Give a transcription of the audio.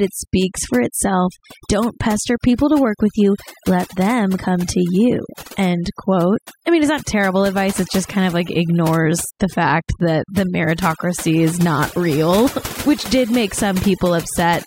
it speaks for itself. Don't pester people to work with you, let them come to you. End quote. I mean, it's not terrible advice. It just kind of like ignores the fact that the meritocracy is not real. which did make some people upset.